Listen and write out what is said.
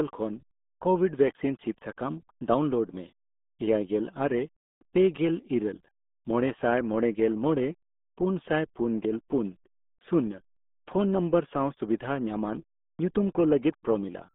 ᱠᱷᱚᱱ Covid vaccine ᱥᱤᱫ ᱥᱟᱠᱟᱢ ᱰᱟᱣᱩᱱᱞᱳᱰ ᱢᱮ ᱮᱭᱟᱭᱜᱮᱞ ᱟᱨᱮ ,ᱯᱮᱜᱮᱞ ᱤᱨᱟᱹᱞ ,ᱢᱚᱲᱮᱥᱟᱭ ᱢᱚᱲᱮᱜᱮᱞ ᱢᱚᱲᱮ ,ᱯᱩᱱᱥᱟᱭ ᱯᱩᱱᱜᱮᱞ ᱯᱩᱱ ,ᱥᱩᱱ ᱯᱷᱚᱱ ᱱᱚᱢᱵᱚᱨ ᱥᱟᱣ ᱥᱩᱵᱤᱫᱷ ᱧᱟᱢᱟᱱ ᱧᱩᱛᱩᱢ ᱠᱚ ᱞᱟᱹᱜᱤᱫ ᱯᱨᱳᱢᱤᱞᱟ ᱾